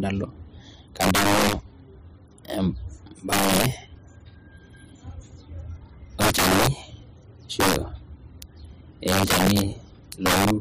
kadamu ebae olchani leyu